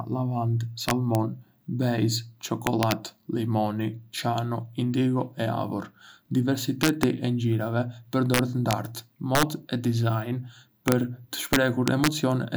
lavandë, salmon, bejzë, çokollatë, limoni, ciano, indigo, e avor. Diversiteti i ngjyrave përdoret ndë art, modë e dizajn për të shprehur emocione